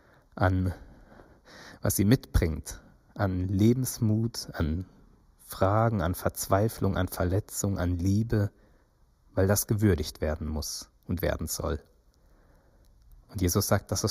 an was sie mitbringt, an Lebensmut, an Fragen, an Verzweiflung, an Verletzung, an Liebe, weil das gewürdigt werden muss und werden soll. Und Jesus sagt, das